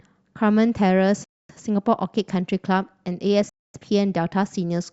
Carmen Terrace Singapore Orchid Country Club and A P S N Delta Senior